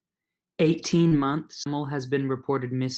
Eighteen months animal has been reported